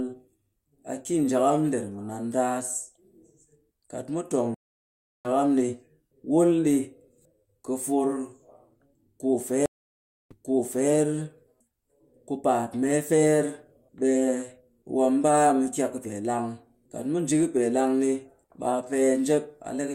a ki njakam nder mɨnan ndaas. Kat mu tong njakam ni, wul ɗi kɨ fur ku feer, ku paatmeefeer, ɓe mu waa mu mbaa mu kia kɨpee lang. Kat mu nji ƙipee lang ni, ɓe a peet njet a le